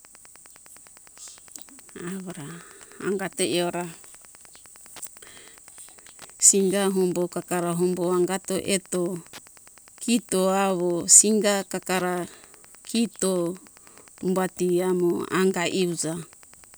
awora angate eora singa hombo kakara hombo angato eto kito awo singa kakara kito umbati amo anga iuza